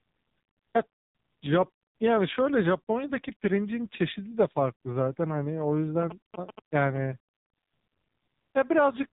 Ya, Jap yani şöyle Japonya'daki pirincin çeşidi de farklı zaten hani o yüzden ha- yani ya birazcık